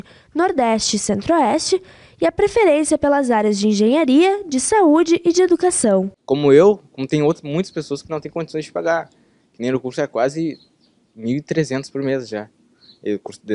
Nordeste e Centro-Oeste e a preferência pelas áreas de engenharia, de saúde e de educação. Como eu, como tem outras, muitas pessoas que não têm condições de pagar, que nem no curso é quase 1.300 por mês já, o curso de